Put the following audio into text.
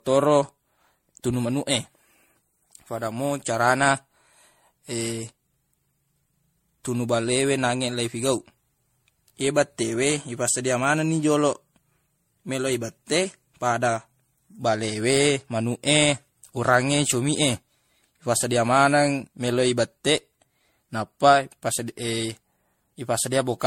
makkotoro tunu manuq e fada mo carana tunu bale we nangnge leifegauq ye bette we ifassedia manenni joloq meloq ibette fada bale we manuq e urangnge comiq e ifassedia maneng meloq e ibette nappa pase- ifassedia boka